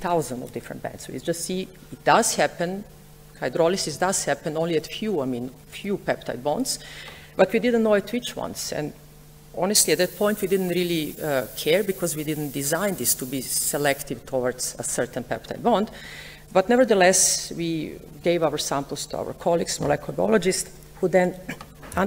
thousands of different bands. We just see it does happen, hydrolysis does happen only at few, I mean, few peptide bonds, but we didn't know at which ones. And honestly, at that point, we didn't really uh, care because we didn't design this to be selective towards a certain peptide bond. But nevertheless, we gave our samples to our colleagues, molecular biologists, who then